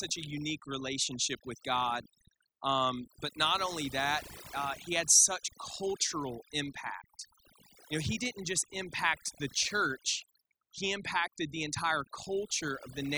such a unique relationship with God. Um, but not only that, uh, he had such cultural impact. You know, he didn't just impact the church, he impacted the entire culture of the